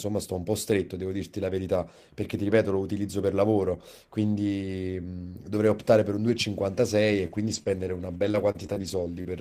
insomma sto un po' stretto, devo dirti la verità, perché ti ripeto lo utilizzo per lavoro, quindi mh, dovrei optare per un 256 e quindi spendere una bella quantità di soldi per,